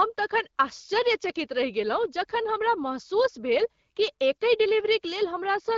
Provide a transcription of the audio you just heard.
हम तखन आश्चर्यचकित रहि गेलहुँ जखन हमरा महसूस भेल कि एकहि डिलीवरीक लेल हमरासँ